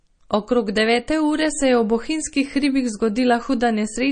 Okrog devete ure se je v bohinjskih hribih zgodila huda nesreča